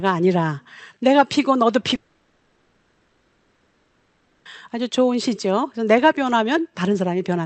아니라 내가 피고 너도 피고 아주 좋은 시죠. 그래서 내가 변하면 다른 사람이